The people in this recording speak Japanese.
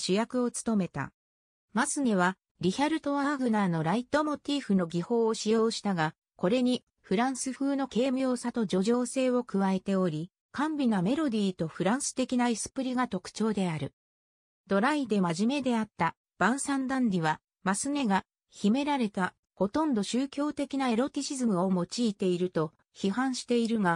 主役を務めた。マスネは、リヒャルト・ワーグナーのライトモティーフの技法を使用したが、これにフランス風の軽妙さと叙情性を加えており、甘美なメロディーとフランス的なイスプリが特徴である。ドライで真面目であったバンサンダンディは、マスネが、秘められた、ほとんど宗教的なエロティシズムを用いていると批判しているが、